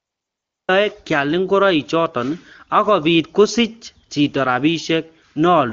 keal ngoroikchoto ak kobit kosich chito rabishek ne oldo